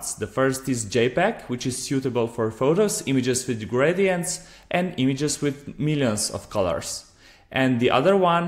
The first is JPEG, which is suitable for photos, images with gradients, and images with millions of colors. And the other one